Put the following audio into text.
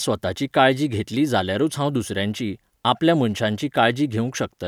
स्वताची काळजी घेतली जाल्यारूच हांव दुसऱ्यांची, आपल्या मनशांची काळजी घेवंक शकतलें.